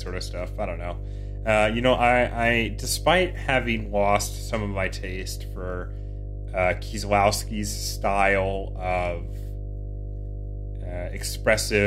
sort of stuff. I don't know. Uh, you know, I, I despite having lost some of my taste for uh, Kieslowski's style of uh, expressive